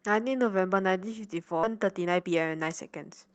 nineteen November nineteen fifty four eleven thirty nine P M nine seconds